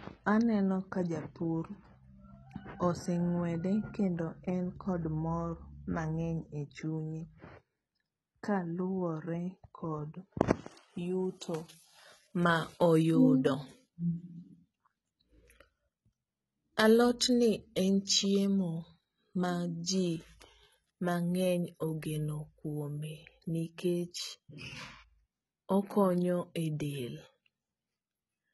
aneno ka japur oseng'uede kendo en kod mor mang'eny e chunye kaluore kod yuto ma oyudo. Alotni en chiemo ma jii mang'eny ogeno kuome nikech okonyo e del